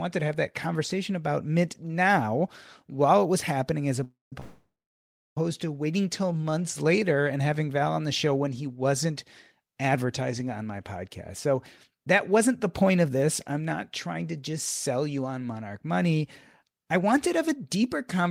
wanted to have that conversation about Mint now while it was happening, as opposed to waiting till months later and having Val on the show when he wasn't advertising on my podcast. So that wasn't the point of this. I'm not trying to just sell you on Monarch Money. I wanted to have a deeper